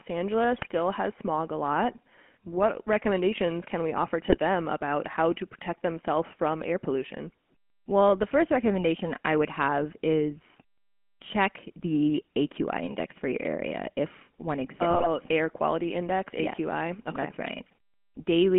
Angeles still has smog a lot? What recommendations can we offer to them about how to protect themselves from air pollution? Well, the first recommendation I would have is check the AQI index for your area if one oh, exists. Oh, air quality index, AQI. Yes, okay. That's right daily